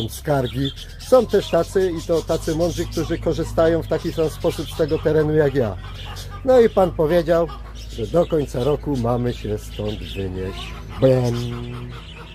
skargi. Są też tacy i to tacy mądrzy, którzy korzystają w taki sam sposób z tego terenu jak ja. No i pan powiedział, że do końca roku mamy się stąd wynieść. Bam.